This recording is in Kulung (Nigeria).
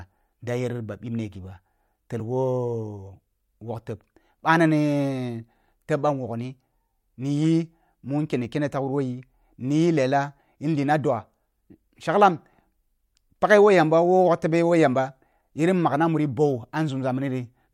dayer ba bibne ghi ba tel woh wog teb ɓa nini teb bah nungni miyi mun keni kone woh yi niyi lela nlina duwa nshaglam paghe woh yamba woh wogh tighe yamba yirin magna mura boh ah nzumza mini nari